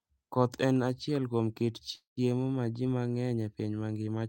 Koth en achiel kuom kit chiemo ma ji mang'eny e piny mangima